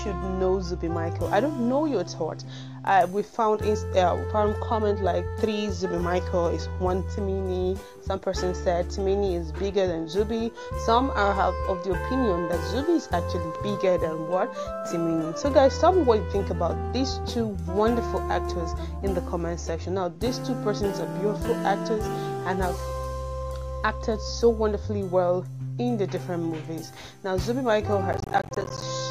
should know Zubby Michael. I don't know your thought. Uh, we found in, uh, found comment like three Zubby Michael is one Timini. Some person said Timini is bigger than Zubby. Some are of the opinion that Zubby is actually bigger than what Timini. So guys, tell me what you think about these two wonderful actors in the comment section. Now these two persons are beautiful actors and have acted so wonderfully well in the different movies. Now, Zubby Michael has acted